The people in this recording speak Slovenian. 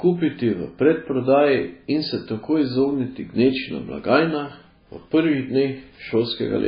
kupiti v predprodaji in se tako izogniti gneči na blagajnah v prvih dneh šolskega